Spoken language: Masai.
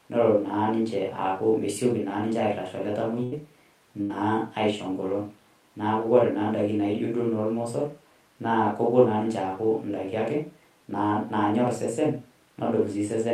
nelo naa niinche aaku mesioki naa ninche oret ele tamoyiai naa aisho engolon neeku oree naa indaikin naijo duo noo irmosor naa kepuo naa ninche ayaku indaiki akenaanyor osesen nadup sii osesen